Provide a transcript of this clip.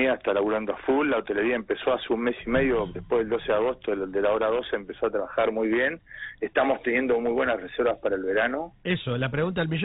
está laburando a full, la hotelería empezó hace un mes y medio, después del 12 de agosto de la hora 12 empezó a trabajar muy bien, estamos teniendo muy buenas reservas para el verano. Eso, la pregunta del millón